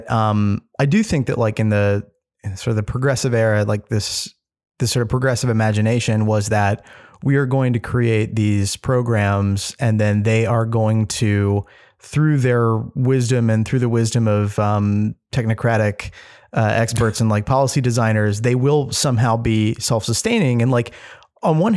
um, I do think that like in the in sort of the progressive era, like this this sort of progressive imagination was that we are going to create these programs and then they are going to through their wisdom and through the wisdom of um, technocratic uh, experts and like policy designers, they will somehow be self-sustaining. And like on one